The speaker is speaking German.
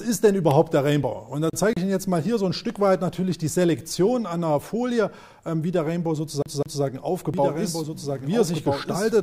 ist denn überhaupt der Rainbow? Und da zeige ich Ihnen jetzt mal hier so ein Stück weit natürlich die Selektion an einer Folie, ähm, wie der Rainbow sozusagen aufgebaut ist, wie er sich gestaltet. Und da sehen